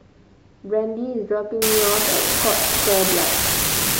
Brandie is dropping me off at Scotts Square Block